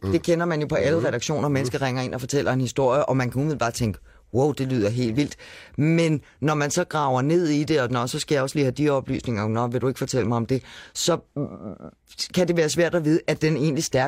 mm. det kender man jo på alle mm. redaktioner. Mm. Mennesker mm. ringer ind og fortæller en historie, og man kan umiddelbart tænke, wow, det lyder helt vildt. Men når man så graver ned i det, og så skal jeg også lige have de oplysninger, og nå, vil du ikke fortælle mig om det, så mm, kan det være svært at vide, at den egentlig stærk